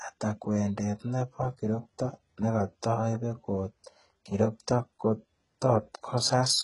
Ata kwendet ne po kirokto negataiipe kot kirokto kot tosgosas